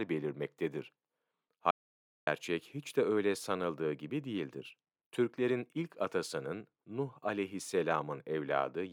belirmektedir. gerçek hiç de öyle sanıldığı gibi değildir. Türklerin ilk atasının Nuh aleyhisselamın evladı